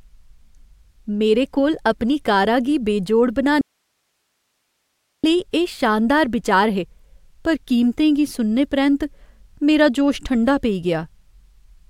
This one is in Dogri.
मेरे कोल अपनी कारा गी बेजोड़ बनाने लेई एह् शानदार बिचार हे, पर कीमतें गी सुनने परैंत्त, मेरा जोश ठंडा पेई गेआ...